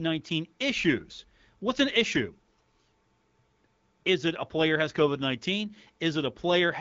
19 issues. What's an issue? Is it a player has COVID 19? Is it a player